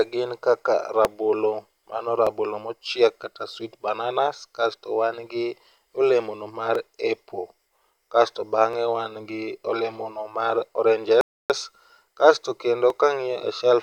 gin kaka rabolo mano rabolo mochiek kata sweet bananas kasto wan gi olemo no mar apple kasto bang'e wan gi olemo no mar oranges kasto kendo kang'iyo e self